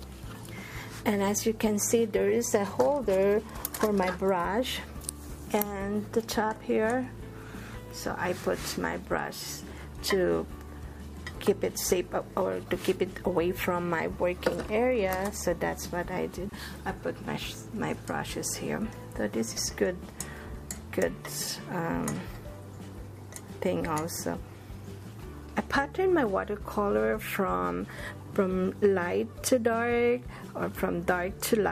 and as you can see there is a holder for my brush and the top here so I put my brush to keep it safe uh, or to keep it away from my working area so that's what I did I put my, my brushes here so this is good good um, thing also I pattern my watercolor from from light to dark or from dark to